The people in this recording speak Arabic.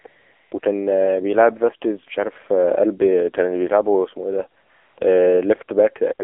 وكان آه، بيلعب فاستيز مش عارف آه، قلب كان بيلعبه اسمه ايه ده آه، ليفت باك تقريبا